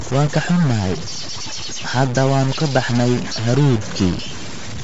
Waan ka xunnahay, hadda waanu ka baxnay hadhuudhkii.